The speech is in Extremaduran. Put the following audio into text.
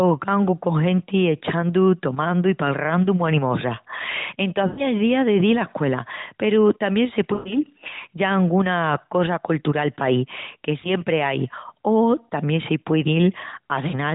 los gangus con genti echandu, tomandu i palrandu mu animosa. Entovía es día de dil a escuela peru tamién se puei dil ya a anguna cosa coltural paí, que siempri ai o tamién se puei dil a cenal